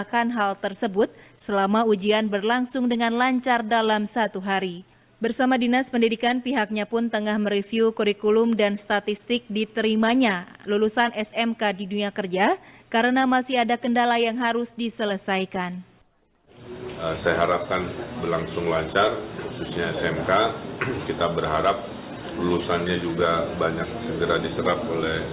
hal tersebut selama ujian berlangsung dengan lancar dalam satu hari. Bersama Dinas Pendidikan pihaknya pun tengah mereview kurikulum dan statistik diterimanya lulusan SMK di dunia kerja karena masih ada kendala yang harus diselesaikan. Eh, saya harapkan berlangsung lancar, khususnya SMK. Kita berharap lulusannya juga banyak segera diserap oleh